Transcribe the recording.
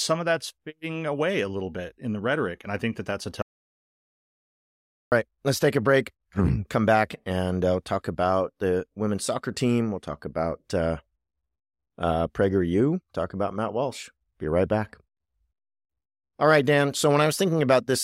some of that's fading away a little bit in the rhetoric. And I think that that's a telling right, let's take a break, come back, and uh, talk about the women's soccer team. We'll talk about uh, uh, Prager U, talk about Matt Walsh. Be right back. All right, Dan. So when I was thinking about this